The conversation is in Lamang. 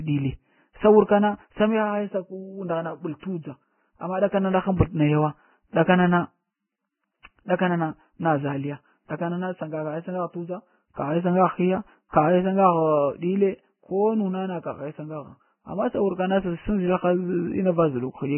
ɗilli sa wurka na sa mihahe sa na ɓəl t'udzar, amma ɗakana na həmbəl t'naya wa, ɗaka nana ɗakana na na zal ya, da ka na na kaghe saŋgah t'uza ka ghe saŋgah hiya, kaghe saŋgah t'udza ka ghe saŋgah hiya, kaghe saŋgah ɗive ko nu na na kaghe saŋga ha. Amma sa wurka na sa sən zhil ha t'ina va zəɗuk həɗika,